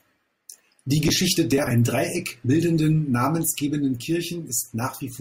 Die Geschichte der ein Dreieck bildenden namensgebenden Kirchen ist nach wie